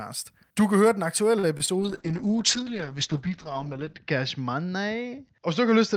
Du kan høre den aktuelle episode en uge tidligere, hvis du bidrager med lidt cash money. Og hvis du kan lyst til